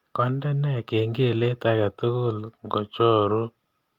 Kandene kengelet age tugul ngocharu